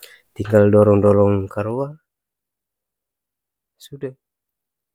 Tinggal dorong-dorong kaluar suda.